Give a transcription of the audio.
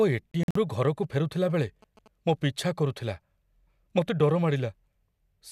ATM. ରୁ ଘରକୁ ଫେରୁଥିଲା ବେଳେ ମୋ' ପିଛା କରୁଥିଲା । ମତେ ଡର ମାଡ଼ିଲା,